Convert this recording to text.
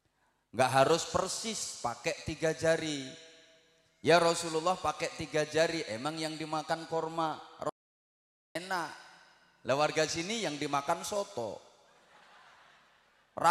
Nggak harus persis pakai tiga jari Ya Rasulullah pakai tiga jari, emang yang dimakan korma, enak. Lah warga sini yang dimakan soto,